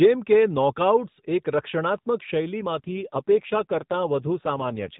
જેમ કે, નોકઆઉટ્સ એક રક્ષણાત્મક શૈલીમાંથી અપેક્ષા કરતા વધુ સામાન્ય